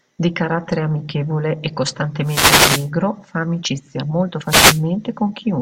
Di carattere amichevole e costantemente allegro, fa amicizia molto facilmente con chiunque.